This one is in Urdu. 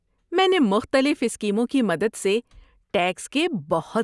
میں نے مختلف اسکیموں کی مدد سے ٹیکس کے بہت